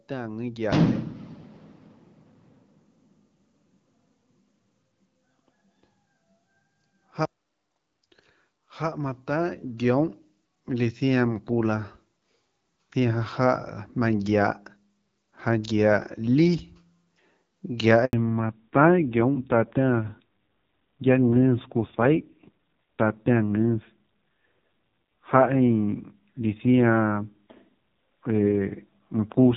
tiánã ðùnâ guiahå eínã jáhã, jáhã manã tahà guionhâ iã zianã mønã çuã laã zianã janã jáhã jmaønã guiahå, janã guiahå lià, guiahå eínã manã tahà guionhâ taã tiánã, guiaâ ðùnâs çuã zaihà. taã tiánã ðùnâs jáhã eínã líã zianãs õæå mønã çuã